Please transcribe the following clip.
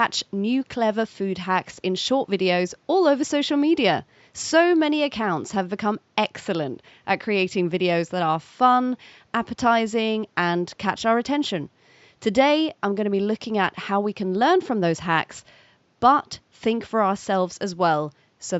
catch new clever food hacks in short videos all over social media. So many accounts have become excellent at creating videos that are fun, appetizing, and catch our attention. Today, I'm going to be looking at how we can learn from those hacks, but think for ourselves as well so